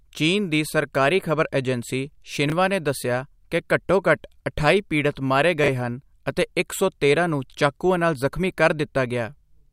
ਚੀਨ ਦੀ ਸਰਕਾਰੀ ਖ਼ਬਰ ਏਜੰਸੀ ਸ਼ਿਨਵਾ ਨੇ ਦੱਸਿਆ ਕਿ ਘੱਟੋ ਘੱਟ ਅਠਾਈ ਪੀੜਤ ਮਾਰੇ ਗਏ ਹਨ ਅਤੇ ਇੱਕ ਸੌ ਤੇਰਾਂ ਨੂੰ ਚਾਕੂਆਂ ਨਾਲ ਜ਼ਖਮੀ ਕਰ ਦਿੱਤਾ ਗਿਆ